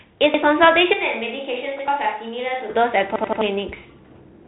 its consultation and medication cost are similar to those at polyclinics